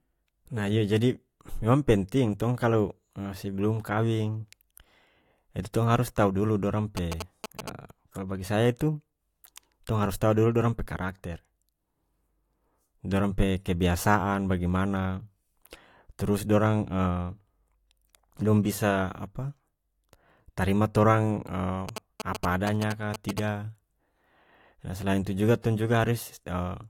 Nah yah jadi memang penting tong kalu sebelum kawing itu tong harus tau dulu dorang pe kalu bagi saya itu tong harus tau dulu dorang pe karakter dorang pe kebiasaan bagimana turus dorang dong bisa apa tarima torang apa adanya ka tida selain itu juga tong juga harus